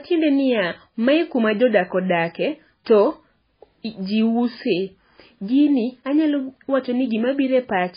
Matiende niya mae kuma jodak odake to ji use. Gini anyalo wachoni gimabiro e pacha